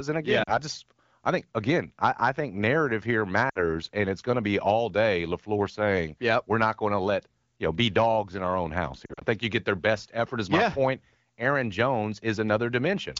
And again, I just I think again, I, I, think narrative here matters, and it's going to be all day Lafleur saying, "Yeah, we're not going to let you know be dogs in our own house here." I think you get their best effort. Is my yeah. point. Aaron Jones is another dimension.